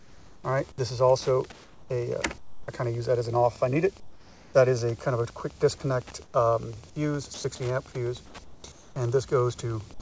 All right, this is also a, uh, I kind of use that as an off if I need it. That is a kind of a quick disconnect um, fuse, 60 amp fuse. And this goes to the